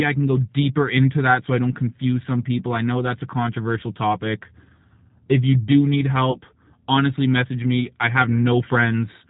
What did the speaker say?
I can go deeper into that so I don't confuse some people. I know that's a controversial topic. If you do need help, honestly message me. I have no friends.